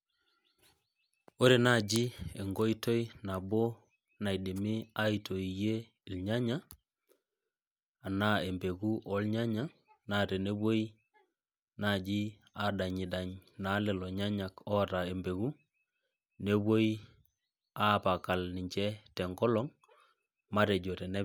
Ore naaji enkoitoi nabo naidimi aitoiyie irnyanaya, anaa empeku ornyanya, naa tenepui naaji aadany naa lelolo nyanya oota empeku, nepuoi aapakal nyinche tenkolong. Matejo tenepiki